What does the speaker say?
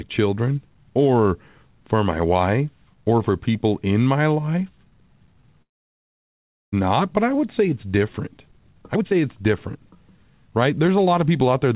children or for my wife or for people in my life? not, but I would say it's different. I would say it's different, right? There's a lot of people out there